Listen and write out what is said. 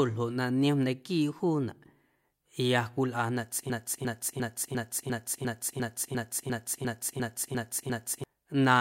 ljoꞌ na niom naquiiꞌ juunaꞌ ya cwilꞌanaꞌ tsꞌiaaⁿ na